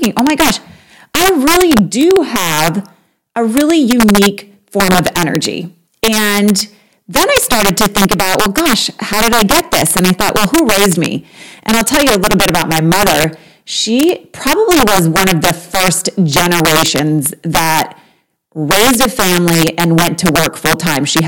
thinking, oh my gosh, I really do have a really unique form of energy. And then I started to think about, well, gosh, how did I get this? And I thought, well, who raised me? And I'll tell you a little bit about my mother. She probably was one of the first generations that raised a family, and went to work full time. She